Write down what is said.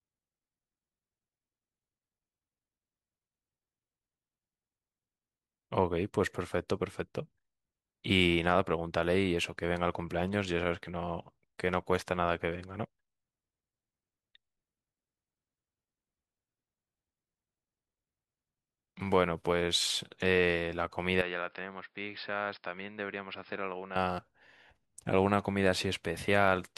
Ok, pues perfecto, perfecto. Y nada, pregúntale y eso, que venga al cumpleaños, ya sabes que no, que no cuesta nada que venga, ¿no? Bueno, pues eh, la comida ya la tenemos, pizzas, también deberíamos hacer alguna, alguna comida así especial,